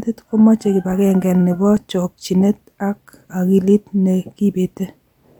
netit komoche kibakenge ne bo chokchinee ak akilit ne kibetei.